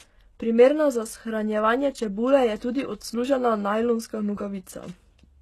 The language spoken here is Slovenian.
Primerna za shranjevanje čebule je tudi odslužena najlonska nogavica.